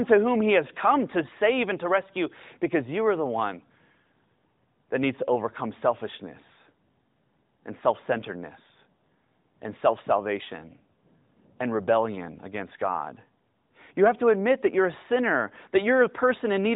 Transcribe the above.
to whom He has come to save and to rescue because you are the one that needs to overcome selfishness and self centeredness and self salvation and rebellion against God. You have to admit that you're a sinner, that you're a person in need